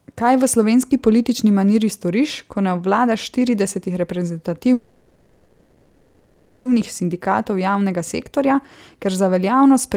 Kaj v slovenski politični maniri storiš, ko ne obvladaš štiridesetih reprezentativnih sindikatov javnega sektorja, ker za veljavnost